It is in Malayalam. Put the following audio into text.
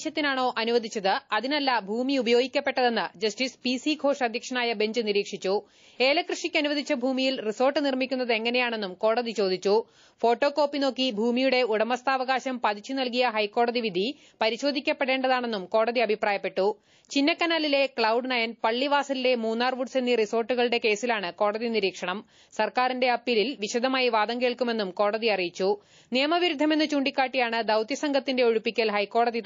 ഏതാവശ്യത്തിനാണോ അനുവദിച്ചത് അതിനല്ല ഭൂമി ഉപയോഗിക്കപ്പെട്ടതെന്ന് ജസ്റ്റിസ് പി സി ഘോഷ് അധ്യക്ഷനായ ബെഞ്ച് നിരീക്ഷിച്ചു ഏലകൃഷിക്ക് അനുവദിച്ച ഭൂമിയിൽ റിസോർട്ട് നിർമ്മിക്കുന്നത് എങ്ങനെയാണെന്നും കോടതി ചോദിച്ചു ഫോട്ടോ കോപ്പി നോക്കി ഭൂമിയുടെ ഉടമസ്ഥാവകാശം പതിച്ചു നൽകിയ ഹൈക്കോടതി വിധി പരിശോധിക്കപ്പെടേണ്ടതാണെന്നും കോടതി അഭിപ്രായപ്പെട്ടു ചിന്നക്കനാലിലെ ക്ലൌഡ് നയൻ പള്ളിവാസലിലെ മൂന്നാർ വുഡ്സ് എന്നീ റിസോർട്ടുകളുടെ കേസിലാണ് കോടതി നിരീക്ഷണം സർക്കാരിന്റെ അപ്പീലിൽ വിശദമായി വാദം കേൾക്കുമെന്നും കോടതി അറിയിച്ചു നിയമവിരുദ്ധമെന്ന് ചൂണ്ടിക്കാട്ടിയാണ് ദൌത്യസംഘത്തിന്റെ ഒഴിപ്പിക്കൽ ഹൈക്കോടതി